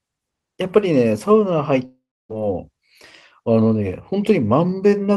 やっぱりね、サウナ入っも、あのね、本当にまんべんな